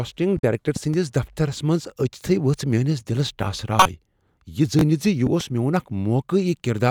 casting director سٕندِس دفترس منٛز أژۍ تھٕے ؤژھ میٲنس دِلس ٹاسراے، یِہ زٲنتھ زِ یِہ اوٚس میون اکھ موقع یِہ کردار